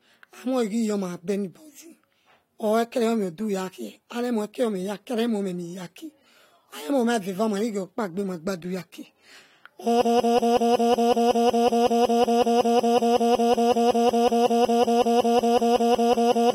amieigi yormabenibozi or ekheriome odura kie memeiyaki aremo maeveva marigeriokpa duyaki or